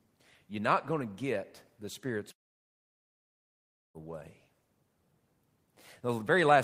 You're not going to get the Spirit's way. The very last